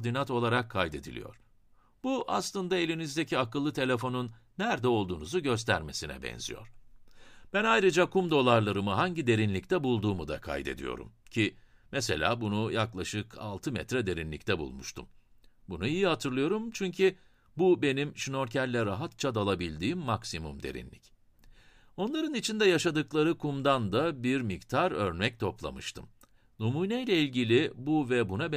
olarak kaydediliyor. Bu aslında elinizdeki akıllı telefonun nerede olduğunuzu göstermesine benziyor. Ben ayrıca kum dolarlarımı hangi derinlikte bulduğumu da kaydediyorum ki mesela bunu yaklaşık 6 metre derinlikte bulmuştum. Bunu iyi hatırlıyorum çünkü bu benim şnorkelle rahatça dalabildiğim maksimum derinlik. Onların içinde yaşadıkları kumdan da bir miktar örnek toplamıştım. Numuneyle ilgili bu ve buna